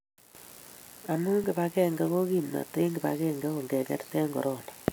amu kibagenge ko kimnatet , eng' kibagenge ongekerten korona